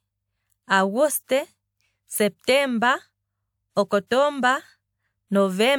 aguste, sepetemba, okotomba, novemba,